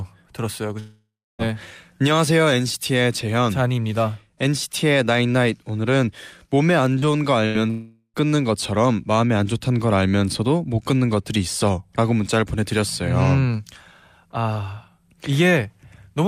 들었어요 네. 안녕하세요 NCT의 재현 잔입니다. NCT의 Nine Night 오늘은 몸에 안 좋은 거 알면서 끊는 것처럼 마음에 안 좋다는 걸 알면서도 못 끊는 것들이 있어라고 문자를 보내드렸어요. 음, 아 이게 너무